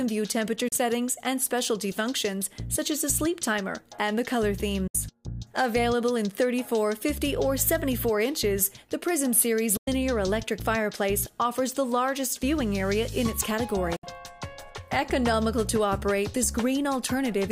view temperature settings and specialty functions such as the sleep timer and the color themes. Available in 34, 50, or 74 inches, the Prism Series linear electric fireplace offers the largest viewing area in its category. Economical to operate, this green alternative